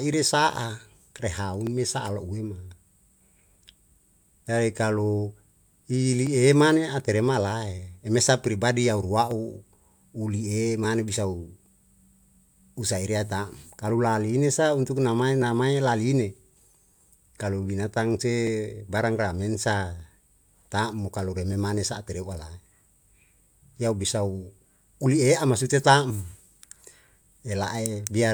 ire sa'a, re haun me sa'a lo'ue ma jadi kalu i li ehe mane a tereu malae i mesa pribadi yau ruwa'u uli e mane bisa u usae riya tam kalu la liene sa untuk namae namae laliene kalu binatang se barang ramin sa tam mo kalu hen me mane sa a tereu alae, yau bisau uli e a masute tam ela'ae biar